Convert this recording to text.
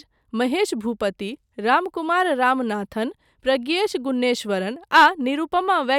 महेश भूपति, रामकुमार रामनाथन, प्रज्ञेश गुन्नेश्वरन आ निरुपमा